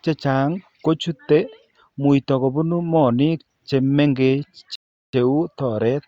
chechang' kochute muito kobune moonik che mengech che u toret.